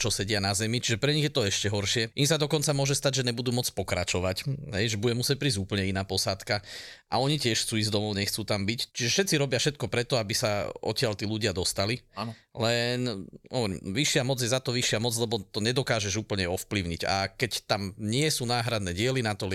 čo sedia na zemi, čiže pre nich je to ešte horšie. Im sa dokonca môže stať, že nebudú môcť pokračovať, hej, že bude musieť prísť úplne iná posádka a oni tiež chcú ísť domov, nechcú tam byť. Čiže všetci robia všetko preto, aby sa odtiaľ tí ľudia dostali. Áno. Len hovorím, vyššia moc je za to vyššia moc, lebo to nedokážeš úplne ovplyvniť. A keď tam nie sú náhradné diely na to